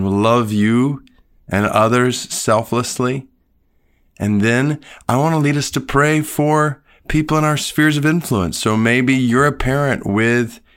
will love you and others selflessly. And then I want to lead us to pray for people in our spheres of influence. So maybe you're a parent with